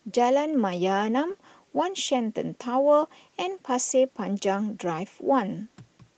Jalan Mayaanam one Shenton Tower and Pasir Panjang Drive one